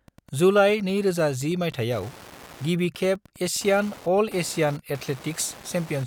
July 2010 मयथाइयाव, गिबिखेब Asian अल एसियान एथलेटिक्स